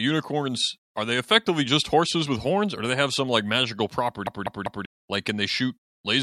unicorns are they effectively just horses with horns, or do they have some like magical property? Like, can they shoot